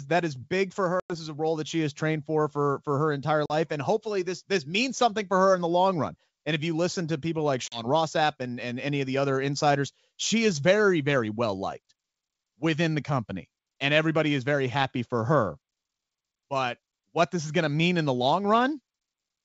that is big for her. is a role that she has trained for for for her entire life, and hopefully this this means something for her in the long run. And if you listen to people like Sean Ross Sapp and and any of the other insiders, she is very very well liked within the company, and everybody is very happy for her. But what this is going to mean in the long run,